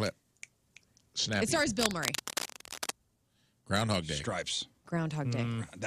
clip. Snappy. It stars Bill Murray. Groundhog Day. Stripes. Groundhog Day. Mm.